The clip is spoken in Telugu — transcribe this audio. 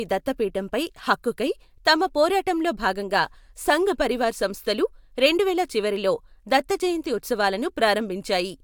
దత్తపీఠంపై హక్కుకై తమ పోరాటంలో భాగంగా సంఘ్ పరివార్ సంస్థలు రెండువేల చివరలో దత్త జయంతి ఉత్సవాలను ప్రారంభించాయి.